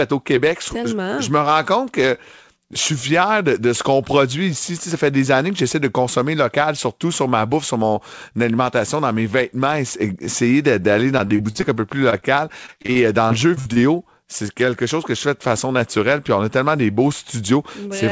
fait au Québec. je me rends compte que je suis fier de, ce qu'on produit ici. ça fait des années que j'essaie de consommer local, surtout sur ma bouffe, sur mon alimentation, dans mes vêtements, essayer d'aller dans des boutiques un peu plus locales. Et euh, dans le jeu vidéo, c'est quelque chose que je fais de façon naturelle. Puis on a tellement des beaux studios. C'est